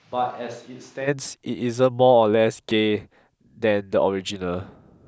but as it stands it isn't more or less gay than the original